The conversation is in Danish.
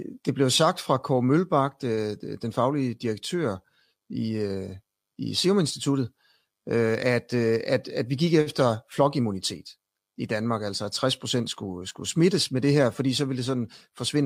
det blev sagt fra Kåre Mølbak, øh, den faglige direktør i, øh, i Serum Instituttet, at, at, at vi gik efter flokimmunitet i Danmark, altså at 60% skulle, skulle smittes med det her, fordi så ville det sådan forsvinde